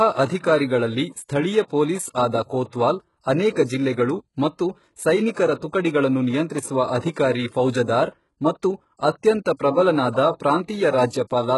ಅಧಿಕಾರಿಗಳಲ್ಲಿ ಸ್ಥಳೀಯ ಪೊಲೀಸ್ ಆದ ಕೊತ್ವಾಲ್, ಅನೇಕ ಜಿಲ್ಲೆಗಳು ಮತ್ತು ಸೈನಿಕರ ತುಕಡಿಗಳನ್ನು ನಿಯಂತ್ರಿಸುವ ಅಧಿಕಾರಿ ಫೌಜದಾರ್ ಮತ್ತು ಅತ್ಯಂತ ಪ್ರಬಲನಾದ ಪ್ರಾಂತೀಯ ರಾಜ್ಯಪಾಲ